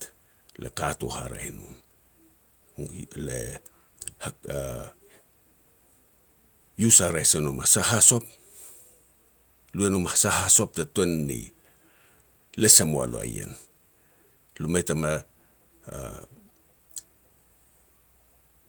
le kato haraeh i nom le a yus haraeh se nom a sah hasop, lu e nom a sah hasop te tuan ni les e moa lo a ien. Lum mei tama,